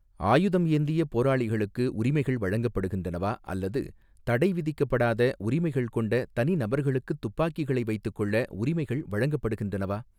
ஆயுதம் ஏந்திய போராளிகளுக்கு உரிமைகள் வழங்கப்படுகின்றனவா அல்லது தடை விதிக்கப்படாத உரிமைகள் கொண்ட தனிநபர்களுக்குத் துப்பாக்கிகளை வைத்துக்கொள்ள உரிமைகள் வழங்கப்படுகின்றனவா?